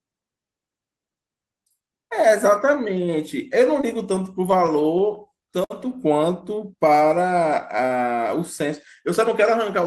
É, exatamente. Eu não ligo tanto pro valor, tanto quanto para a- o senso. Eu só não quero arrancar